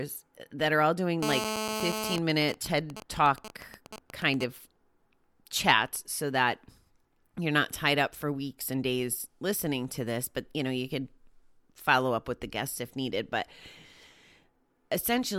that are all doing like 15 minute TED Talk kind of chats so that you're not tied up for weeks and days listening to this. But, you know, you could follow up with the guests if needed. But, essentially